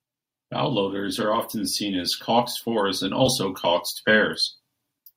Bowloaders are often seen as coxed fours and also coxed pairs.